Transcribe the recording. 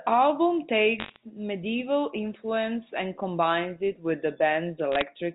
album takes medieval influence and combines it with the band's electric